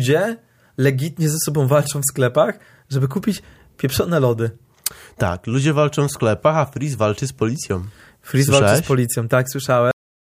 ludzie legitnie ze sobą walczą w sklepach, żeby kupić pieprzone lody. Tak, ludzie walczą w sklepach, a Friz walczy z policją. Friz walczy z policją, tak, słyszałem.